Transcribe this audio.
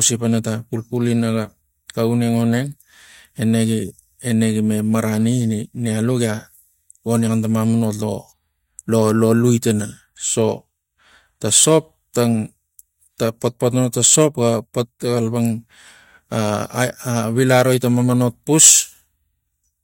xusi pana tang pulpulina ga uneng unegi me marani ini ne alu gia goni xanta mamanot lo lo lui tana. So ta sop tang ta potpotono ta sop ga pat ga xalapang a- a ai a vilai roi tang mamanot pus